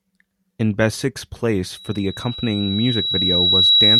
In Besic's place for the accompanying music video was